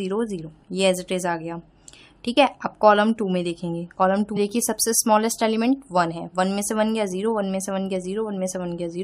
zero zero ये as it is आ गया ठीक है आप कॉलम टू में देखेंगे कॉलम टू देखिए सबसे स्मॉलेस्ट एलिमेंट वन है वन में से वन गया जीरो वन में से वन गया जीरो वन में से वन गया